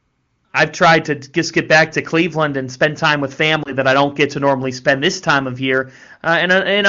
I've tried to just get back to Cleveland and spend time with family that I don't get to normally spend this time of year uh, and, uh, and